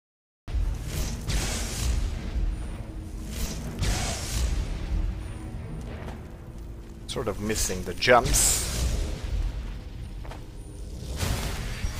sort of missing the jumps.